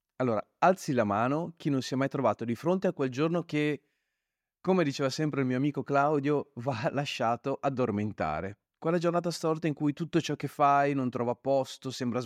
Allora, alzi la mano chi non si è mai trovato di fronte a quel giorno che, come diceva sempre il mio amico Claudio, va lasciato addormentare. Quella giornata storta in cui tutto ciò che fai non trova posto, sembra